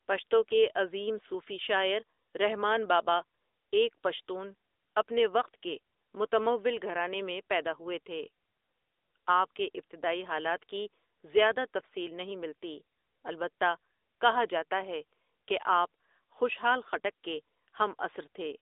پشتو کے عظیم صوفی شاعر رحمان باباؒ ایک پشتون اپنے وقت کے متمول گھرانے میں پیداہوئے تھے آپ ؒکے ابتدائی حالات کی زیادہ تفصیل نہیں ملتی البتہ کہا جاتا ہے کہ آپ خوشحال خٹک کے ہم عصر تھے.